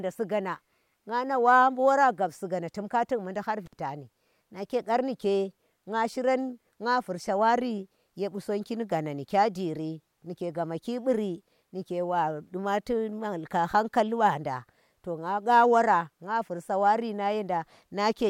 nda si gana, ana wa bu wora gabsi gana tum ka tik mudi har vitan ni. Nake khar nike nya shiram nga vur sawari ye. Qusonggin ga na, ni kya jiri nike gamaki ɓuri nike wa duma tu mallaka hankal ɓanda to ngaqa wora nga vur sawari nang yenda nake